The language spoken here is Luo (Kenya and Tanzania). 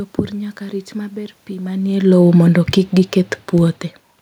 Jopur nyaka rit maber pi manie lowo mondo kik giketh puothe.